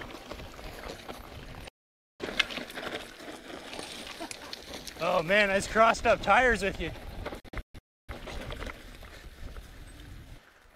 Oh man, I just crossed up tires with you.